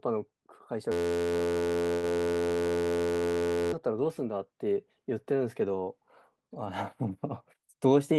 パの会社なったらどうすんだって言ってるんですけど、あの どうしてい